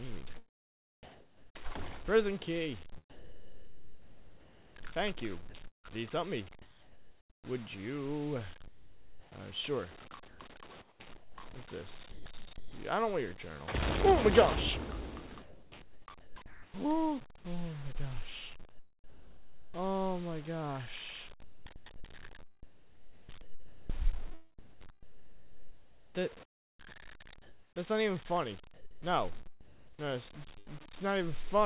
need. Prison key! Thank you. Please help me. Would you? Uh, sure. What's this? I don't want your journal. Oh my gosh! Oh, my gosh. Oh my gosh. That That's not even funny. No. No, it's it's, it's not even funny.